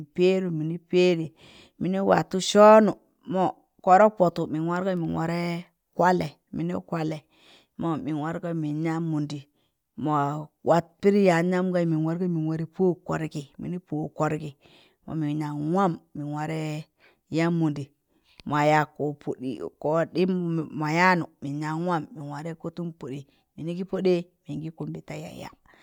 pẹẹdụm mịnị pẹẹdẹd mịnị watọ sọọnị mọ kọrọk pọtọ mịn wargọị mịn wargọ kwallẹ mịnị kẹwallẹ mọ mịn wargọị mịn yaan mọndị mọ wat pịdị yaịz nam gayị mịọn wargọị mịn warẹ pọd kọrgị mịnị pọd kọrgị mọ mịn yaan waam mịn warẹ yaan mọndsị ma yaịz kọ pọdị kọɗịm ma yanụ mịn yaan wam mịn yaan kọtụn gị pọdị mịnị gị pọdẹ mịnị gị kụmbẹ ta yaịyaị